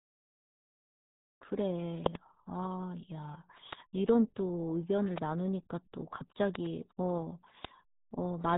그래. 아, 야, 이런 또 의견을 나누니까 또 갑자기, 어, 어, 많은